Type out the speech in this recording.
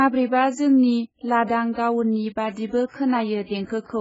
माब्रैबा जोंनि लादां गावननि बादिबो खोनायो देंखोखौ।